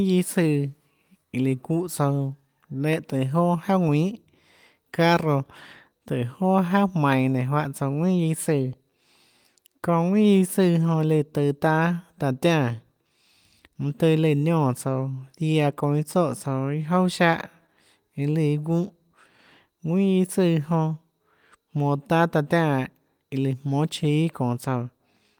guiâ søã iã lùã çúhã tsouã léhã tùhå joà jauà ðuinhà carro tùhå joà jauà jmainå nénå juáhã tsouã ðuinà guiâ søã çounã ðuinà guiâ søã jonã tøå taâ taã tiánã mønâ tøâ lùã niónã tsouã ziaã çounã iâ tsoè tsouã iâ jouà siáhã iâ lùã iâ gúnhã ðuinà guià søã jonã jmonå taâ taã tiánã iã lùã jmónâ chíâ iâ çonå tsouã